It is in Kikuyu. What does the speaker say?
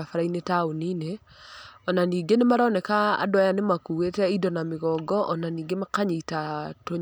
barabara-inĩ taũninĩ, ona ningĩ nĩ maroneka andũ aya nĩ makuĩte indo na mĩgongo, ona ningĩ makanyita